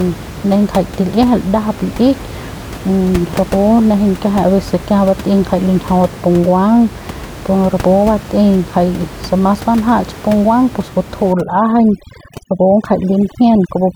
nejeiñ jai til'iejel ndajap l'ik rapu nejeiñ kiajai aveces kiajai bat'ei ngjai linjiaut pu nguang pu rapu bat'ei ngjai se mas banja'ach pu nguang pus batju'u l'ajaiñ rapu ngjai limjien kupi